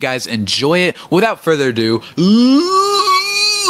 guys enjoy it. Without further ado,